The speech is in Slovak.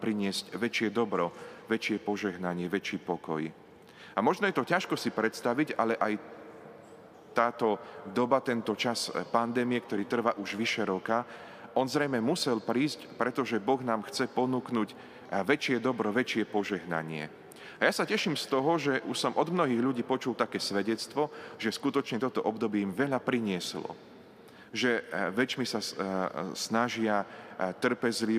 priniesť väčšie dobro, väčšie požehnanie, väčší pokoj. A možno je to ťažko si predstaviť, ale aj táto doba, tento čas pandémie, ktorý trvá už vyše roka, on zrejme musel prísť, pretože Boh nám chce ponúknuť väčšie dobro, väčšie požehnanie. A ja sa teším z toho, že už som od mnohých ľudí počul také svedectvo, že skutočne toto obdobie im veľa prinieslo že e, väčšmi sa e, snažia e, trpezlivo